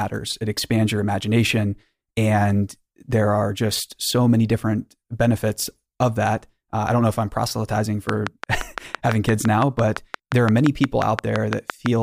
matters. It expands your imagination, and there are just so many different benefits of that. Uh, I don't know if I'm proselytizing for having kids now, but there are many people out there that feel